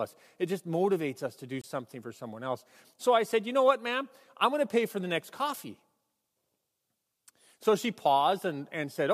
us, it just motivates us to do something for someone else. So I said, You know what, ma'am? I'm going to pay for the next coffee. So she paused and, and said,